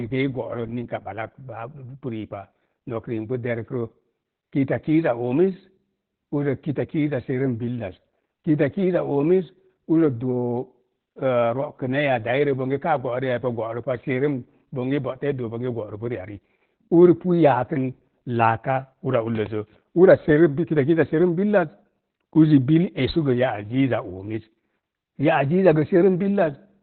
gə ninka i go̱'rə ɓalak, bab, pu rii pa. No̱k riik npu derkrə, kitakiiza oomiz, uzə kitakiiza serum billaz, kitakiiza oomiz uzo doo em rokənaiya dairə bonge kaa ge̱'rə ri'an pa, go̱'rə pa, serum bonge bo̱'ta i doo bonge go̱'rəpu ri'ari. Ur p yaakən laaka ura ulləzzə. Ura serum pu kitakiiza serum billaz, uzi bil esu gə ya'aziza oomiz. Ya'aziza gə serum billaz